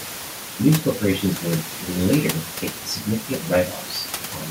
News Corporation would later take significant write-offs on